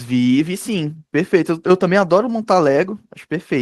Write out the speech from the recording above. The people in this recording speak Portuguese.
Vive, sim. Perfeito. Eu, eu também adoro montar Lego. Acho perfeito.